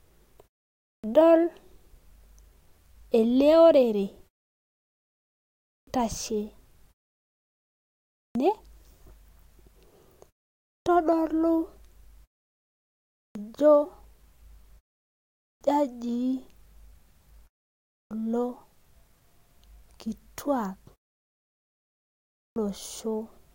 adol ajo ele orere oitashe tene. kitodolu ajo iljajii kulo kituak lolosho